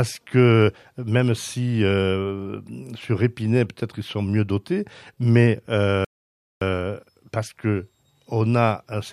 parce que même si sur Épinay, peut-être ils sont mieux dotés, mais parce que on a un